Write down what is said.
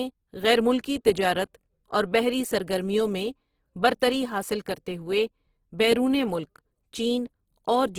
غیر ملکی تجارت اور بحری سرگرمیوں میں برتری حاصل کرتے ہوئے بیرون ملک چین اور